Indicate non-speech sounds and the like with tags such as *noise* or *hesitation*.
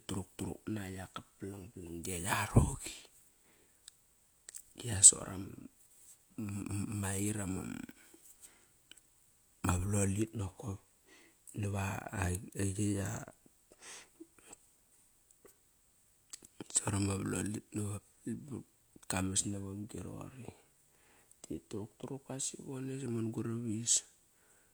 turuk turuk na. Yak ka palang palang giekt aroqi. Gia sorama *hesitation* ma valol it nakop nava *unintelligible* kamas navam gi roqori. Titurukruka roqori sivone saman gurap ais